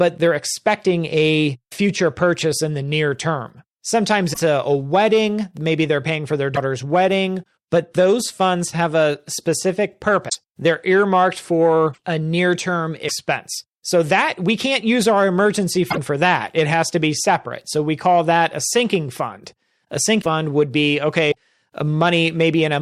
but they're expecting a future purchase in the near term. Sometimes it's a, a wedding, maybe they're paying for their daughter's wedding, but those funds have a specific purpose. They're earmarked for a near term expense. So that we can't use our emergency fund for that. It has to be separate. So we call that a sinking fund. A sinking fund would be okay, money maybe in a